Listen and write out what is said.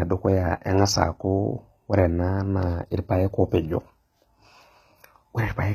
enedukuya na kengasa aaku ore ena na irpaek opejo ore irpaek